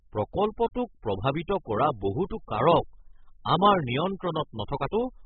প্ৰকল্পটোক প্ৰভাৱিত কৰা বহুতো কাৰক আমাৰ নিয়ন্ত্ৰণত নথকাটো